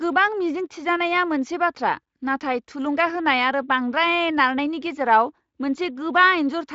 गोबां मिजिं थिजानाया मोनसे बाथ्रा, नाथाय थुलुंगा होनाय आरो बांद्राय नारनायनि गेजेराव मोनसे गोबा इन्जुर